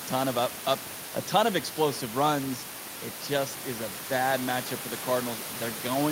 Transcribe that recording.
ton of up, up a ton of explosive runs. It just is a bad matchup for the Cardinals. They're going